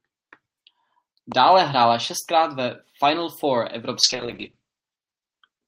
Dále hrála šestkrát ve "Final Four" Evropské ligy.